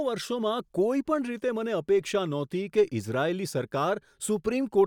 વર્ષોમાં કોઈ પણ રીતે મને અપેક્ષા નહોતી કે ઇઝરાયેલી સરકાર સુપ્રીમ